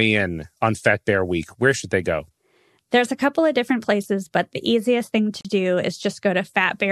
in on Fat Bear Week, where should they go? There's a couple of different places, but the easiest thing to do is just go to